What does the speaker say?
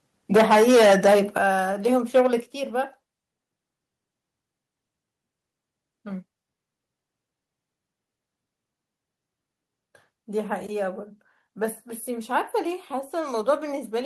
دي حقيقة ده هيبقى ليهم شغل كتير بقى مم. دي حقيقة برضه بس بس مش عارفة ليه حاسة الموضوع بالنسبة لي